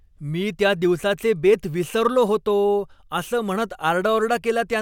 मी त्या दिवसाचे बेत विसरलो होतो असं म्हणत आरडाओरडा केला